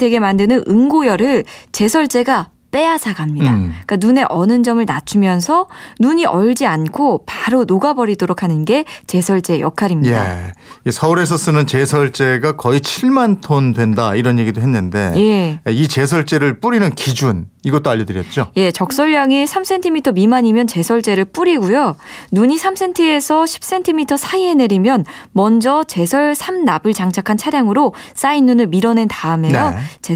되게 만드는 응고열을 제설제가 빼앗아 갑니다. 음. 그러니까 눈에 어는 점을 낮추면서 눈이 얼지 않고 바로 녹아버리도록 하는 게 제설제 역할입니다. 예. 서울에서 쓰는 제설제가 거의 7만 톤 된다 이런 얘기도 했는데 예. 이 제설제를 뿌리는 기준 이것도 알려드렸죠. 예, 적설량이 3cm 미만이면 제설제를 뿌리고요. 눈이 3cm에서 10cm 사이에 내리면 먼저 제설 3납을 장착한 차량으로 쌓인 눈을 밀어낸 다음에요. 네.